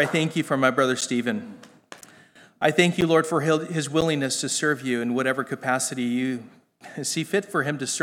I thank you for my brother Stephen. I thank you, Lord, for his willingness to serve you in whatever capacity you see fit for him to serve